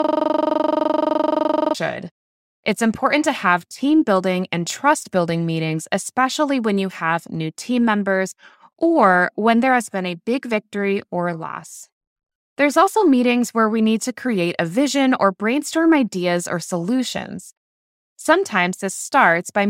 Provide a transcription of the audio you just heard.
should. It's important to have team building and trust building meetings, especially when you have new team members or when there has been a big victory or loss. There's also meetings where we need to create a vision or brainstorm ideas or solutions. Sometimes this starts by